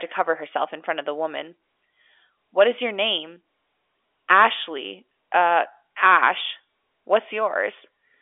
to cover herself in front of the woman. What is your name? Ashley, uh, Ash, what's yours?